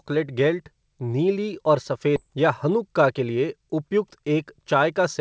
chocolate gelt, नीली और सफेद या हनुक्का के लिए उपयुक्त एक चाय का